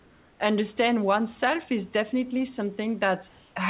understand oneself is definitely something that's